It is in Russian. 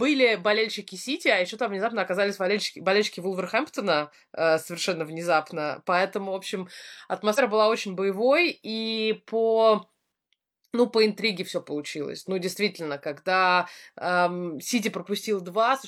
были болельщики Сити, а еще там внезапно оказались болельщики, болельщики Вулверхэмптона э, совершенно внезапно. Поэтому, в общем, атмосфера была очень боевой, и по ну, по интриге все получилось. Ну, действительно, когда эм, Сити пропустил два, с